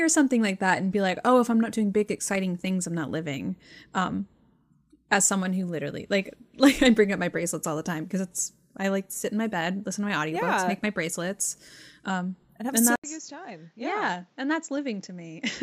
something like that and be like, "Oh, if I'm not doing big exciting things, I'm not living." Um as someone who literally like like I bring up my bracelets all the time because it's I like to sit in my bed, listen to my audiobooks, yeah. make my bracelets. Um and have and a silly use time. Yeah. yeah. And that's living to me.